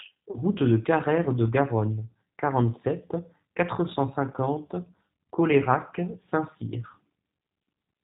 Route de Carrère de Garonne, quarante-sept, quatre cent cinquante Colayrac-Saint-Cirq